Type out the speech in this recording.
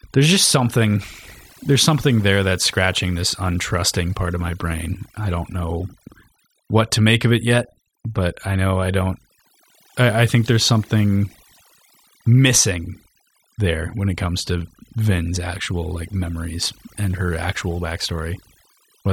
there's just something there's something there that's scratching this untrusting part of my brain. I don't know what to make of it yet, but I know I don't I, I think there's something missing there when it comes to Vin's actual like memories and her actual backstory,